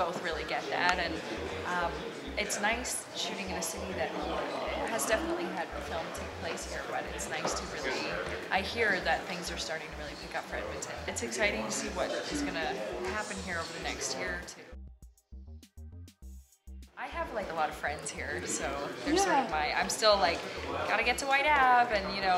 both really get that, and um, it's nice shooting in a city that has definitely had film take place here, but it's nice to really. I hear that things are starting to really pick up for Edmonton. It's exciting to see what is going to happen here over the next year or two. I have like a lot of friends here, so they're yeah. sort of my. I'm still like, gotta get to White Ave, and you know,